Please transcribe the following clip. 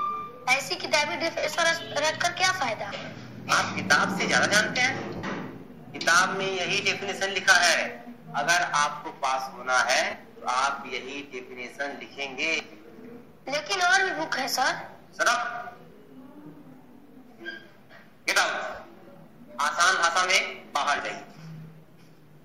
चाहिए ऐसी किताबी डिफरेंस रख कर क्या फायदा आप किताब से ज्यादा जानते हैं किताब में यही डेफिनेशन लिखा है अगर आपको पास होना है तो आप यही डेफिनेशन लिखेंगे लेकिन और भी बुक है सर सर दिशा में बाहर जाइए